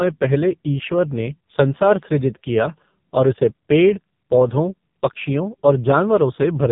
पहले ईश्वर ने संसार सृजित किया और इसे पेड़ पौधों पक्षियों और जानवरों से भर